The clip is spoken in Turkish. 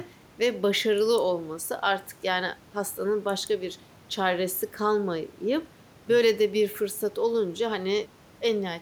ve başarılı olması artık yani hastanın başka bir çaresi kalmayıp böyle de bir fırsat olunca hani en nihayetinde